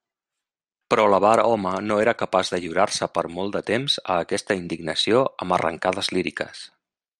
Però l'avar home no era capaç de lliurar-se per molt de temps a aquesta indignació amb arrancades líriques.